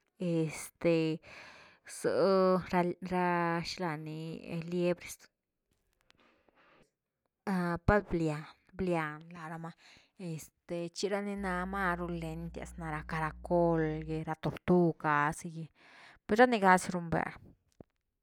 este zë’ ra xilá ni liebres, pat blian-blian lá rama este chira ni ná maru lentias ná ra caracol gy, tortug gá za gy, per ra ní gá zi riunbé.